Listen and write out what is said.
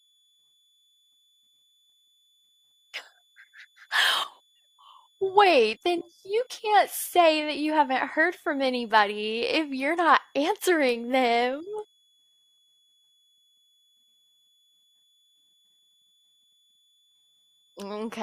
Wait, then you can't say that you haven't heard from anybody if you're not answering them. Okay,